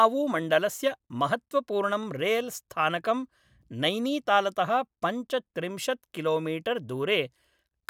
कुमावूँमण्डलस्य महत्त्वपूर्णं रेलस्थानकं नैनीतालतः पञ्चत्रिंशत् किलोमीटर् दूरे